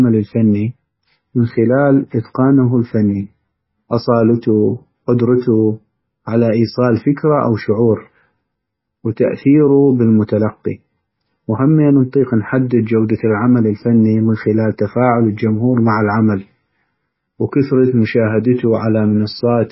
الفني من خلال إتقانه الفني، أصالتو ، قدرتو على إيصال فكرة أو شعور، وتأثيرو بالمتلقي ، وهمين انطيق نحدد جودة العمل الفني من خلال تفاعل الجمهور مع العمل ، وكثرة مشاهدتو على منصات